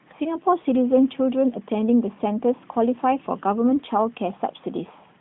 Singapore Citizen children attending the centres qualify for government child care subsidies